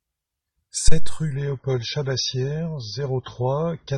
sept rue Léopold Chabassière, zéro trois, quatre